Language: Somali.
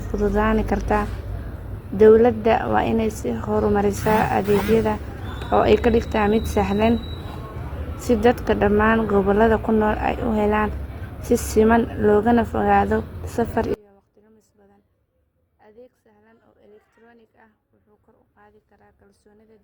fududaan kartaa. Dowladda waa inay sii horumarisaa adeeggan oo ay ka dhigtaa mid sahlan, si dadka dhammaan gobollada ku nool ay u helaan si siman loogana fogaado safar iyo waqti lumis badan. Adeeg sahlan oo elektaroonik ah wuxuu kor u qaadi karaa kalsoonida